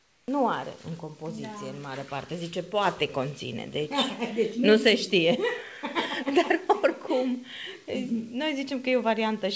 nu are în compoziție da. în mare parte. Zice poate conține, deci, deci nu, se știe. dar oricum, noi zicem că e o variantă și